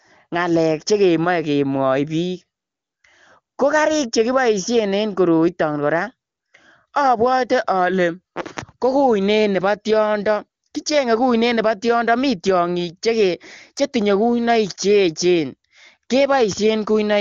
ngalek chekemwachiin biik ko gariik chekibaisheen en koroi itoo kora abwate ale ko kuineet nebo tiondo mii tiangiing chetinyei kuinaig cheecheen kebaisheen kuinaig